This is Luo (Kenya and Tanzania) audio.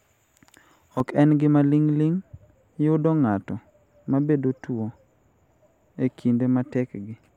Ok en gima ling�ling� yudo ng�ato ma bedo tuo e kinde matekgi,